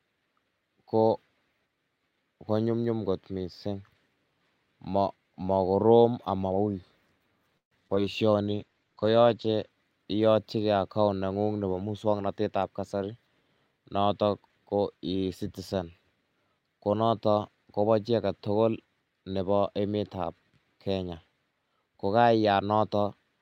ko konyumnyum kot mising, makorom amowuy, boisioni koyache iyotchike account negung nebo muswongnotet ab kasari, natok ko e citizen, konotok Kobo jii aketugul nebo emetab Kenya ko kariyat noton,